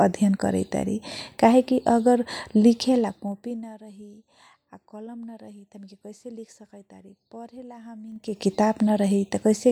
अध्ययन करैतारी काहेकी अगर लिखेला कोपी नारही या कलम नरही कैसे लिख सकैतबारे परेला हमिङके किताब नरही कैसे